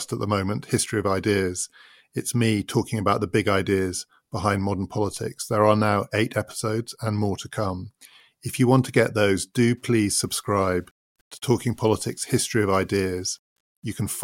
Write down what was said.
at the moment, History of Ideas. It's me talking about the big ideas behind modern politics. There are now eight episodes and more to come. If you want to get those, do please subscribe to Talking Politics History of Ideas. You can